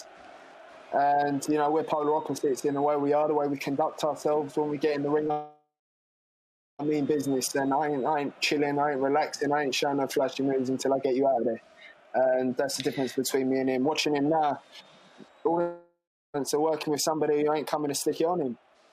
And, you know, we're polar opposites in the way we are, the way we conduct ourselves when we get in the ring. mean in business and I ain't, I ain't chilling, I ain't relaxing, I ain't showing no flashy moves until I get you out of there. And that's the difference between me and him. Watching him now, all movements are working with somebody who ain't coming to stick it on him.